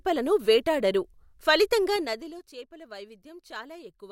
చేపలను వేటాడరు, ఫలితంగా నదిలో చేపల వైవిధ్యం చాలా ఎక్కువ.